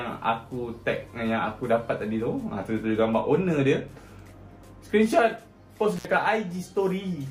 yang aku tag yang aku dapat tadi tu ah tujuh-tujuh gambar owner dia screenshot post dekat IG story